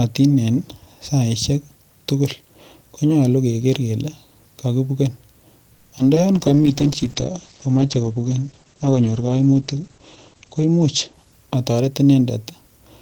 en saisiek tugul konyolu kegeer kele kogibuken, andoyoon komiten chito negeomoche kobuken iih ak konyoor koimutik ih koimuch otoret inendet